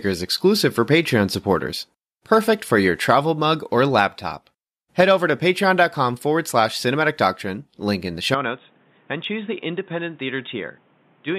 stickers exclusive for Patreon supporters. Perfect for your travel mug or laptop. Head over to patreon.com forward slash cinematic doctrine, link in the show notes, and choose the independent theater tier. Doing